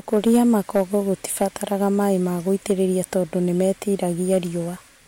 gũkũria makongo gũtibataraga maĩ magũitĩrĩria tando nĩmetiragia riũa